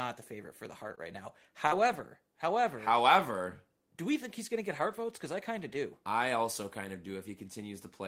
not the favorite for the Hart right now. However, however, however, do we think he's going to get Hart votes? Because I kind of do. I also kind of do. If he continues to play